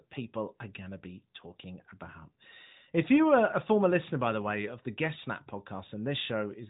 people are going to be talking about. If you were a former listener, by the way, of the Guest Snap podcast, then this show is